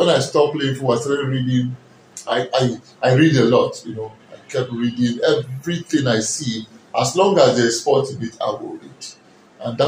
when I stopped playing football, I started reading. I, I, I read a lot, you know. I kept reading everything I see. As long as there's sport in it, I will read. And that